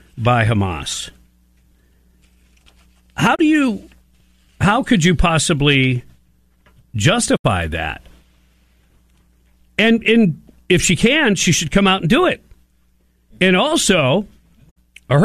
by Hamas. How do you how could you possibly justify that? And and if she can, she should come out and do it. And also, are